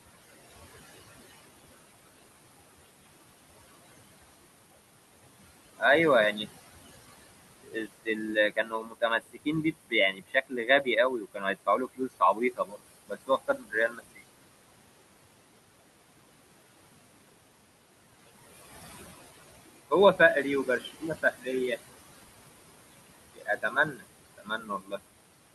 ايوه يعني الس- ال... كانوا متمسكين بيه ب- يعني بشكل غبي قوي وكانوا هيدفعوا له فلوس عبيطه برضه بس هو اختار ريال مدريد هو فقري وبرشلونه فقريه اتمنى اتمنى والله